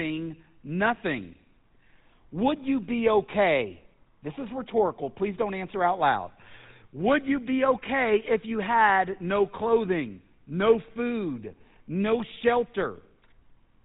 having nothing? Would you be okay? This is rhetorical. Please don't answer out loud. Would you be okay if you had no clothing, no food, no shelter?